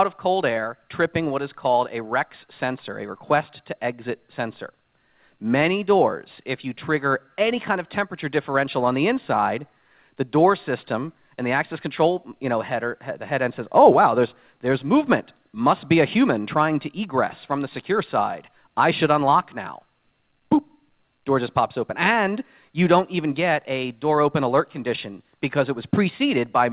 of cold air tripping what is called a REX sensor, a request to exit sensor many doors, if you trigger any kind of temperature differential on the inside, the door system and the access control you know, header, the head end says, oh, wow, there's, there's movement. Must be a human trying to egress from the secure side. I should unlock now. Boop, door just pops open. And you don't even get a door open alert condition because it was preceded by